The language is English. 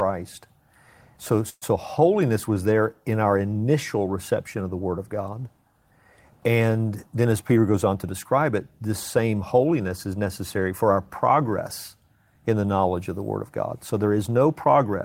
Christ. So, so holiness was there in our initial reception of the Word of God. And then, as Peter goes on to describe it, this same holiness is necessary for our progress in the knowledge of the Word of God. So there is no progress